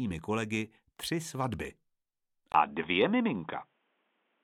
kolegy tři svatby a dvě miminka.